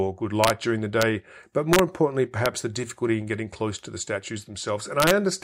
good light during the day, but more importantly, perhaps the difficulty in getting close to the statues themselves. And I understand